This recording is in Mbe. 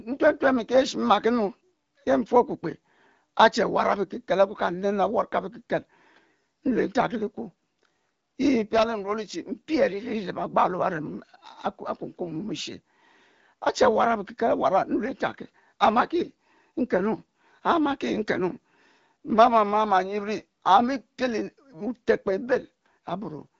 n'tuen-tuen mi'hesh mmaki nnu, le’ nfu akpr-kpe a'tche wara be'kekel a’ go’ ka nne'nu a'war'ka be'ke'kel n'lue ntap-ke le’ e'kuo e’ he e’ pia'le n'ruo'le tche mpir a'ri'ri lr’ be'gbulo a're a’ kukuo mom e'she a'tche wara be'ke'kel, a'wara n'lue ntap'ke a'ma'ki nkenu’ amaki n'kenu mna’ ma’ ma’ a'ma nyibù a'mi piel n'tekpe e'bel a'bu'ro,